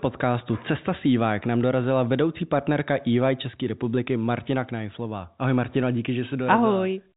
podcastu Cesta s EY k nám dorazila vedoucí partnerka EY České republiky Martina Knajflová. Ahoj Martina, díky, že jsi dorazila. Ahoj.